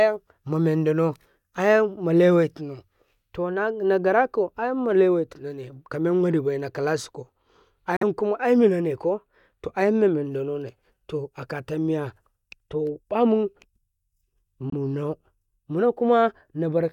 ayam mamen danau ayam ma mazafanau ayam mamen danau ayam ma lewainau to na garakau to ayamma lewaiti nane kamen wadi bai nakala sikau ayam kuma aimunane ko to ayamma mendi nane to aka ta miya to ƃa mun munau muna kuma nabar